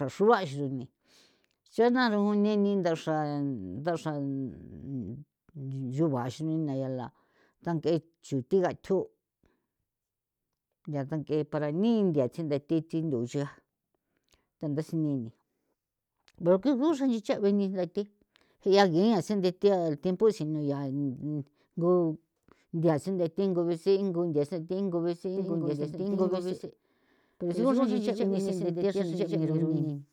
xrua xro jni chana ro uneni ndaxra nchugua ni na yala thanke xuthi gatho ya thanke para ni nthia tsunde'e thi chijno uchia thanda sineni pero que guxri xechian benina nthi jia gia sinthe thi tiempo xi ngu nthia sinthe go nthia sinthe thingo singo nthia sathingo besingo nthia sithingo bese que si uxra ncheche gunixi nthi thi xrinchi niru ni.